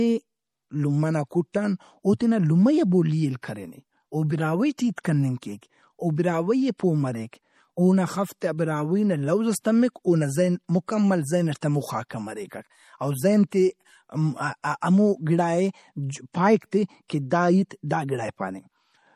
لمہ نا کُٹ ان اوتینا لمئیئا بولی ئے ہیل کرینے۔ اوبراہوئی ٹے ہیت کننگ کیک، او براہوئی ئے پو مریک۔ اونا خفتے آ براہوئی نا لوزئس تمّک اونا ذہن مکمل ذہن اٹ تہ ہمو خاکہ مریکک۔ او ذہن تہِ م-ا-ا ہمو گڑا ئے جُ- پائک تہِ کہ دا ہیت دا گڑا ئے پاننگ۔